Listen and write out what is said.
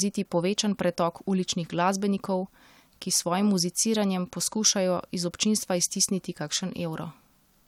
povečan pretok uličnih glasbenikov, ki s svojim muziciranjem poskušajo iz občinstva iztisniti kakšen evro.